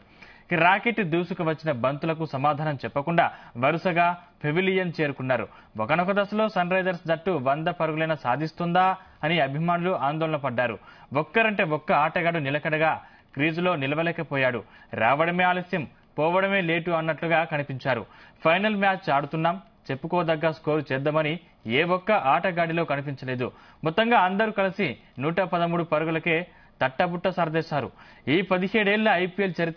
rocket దూసుకు వచ్చిన బంతులకు సమాధానం చెప్పకుండా వరుసగా పెవిలియన్ చేరుకున్నారు ఒకనొక దశలో సన్ రైజర్స్ జట్టు వంద పరుగులైన సాధిస్తుందా అని అభిమానులు ఆందోళన పడ్డారు ఒక్కరంటే ఒక్క ఆటగాడు నిలకడగా క్రీజులో నిలవలేకపోయాడు రావడమే ఆలస్యం పోవడమే లేటు అన్నట్లుగా కనిపించారు ఫైనల్ మ్యాచ్ ఆడుతున్నాం చెప్పుకోదగ్గ స్కోరు చేద్దామని ఏ ఒక్క ఆటగాడిలో కనిపించలేదు మొత్తంగా అందరూ కలిసి నూట పదమూడు పరుగులకే తట్టబుట్ట సరదేశారు ఈ పదిహేడేళ్ల ఐపీఎల్